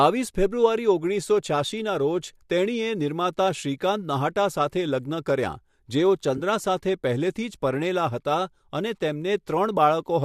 બાવીસ ફેબ્રુઆરી ઓગણીસસો છ્યાશીના રોજ, તેણીએ નિર્માતા શ્રીકાંત નહાટા સાથે લગ્ન કર્યાં, જેઓ ચંદ્રા સાથે પહેલેથી જ પરણેલા હતા અને તેમને ત્રણ બાળકો